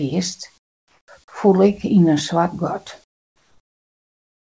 giest, foel ik yn in swart gat.